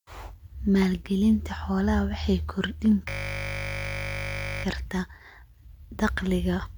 Maalgelinta xoolaha waxay kordhin kartaa dakhliga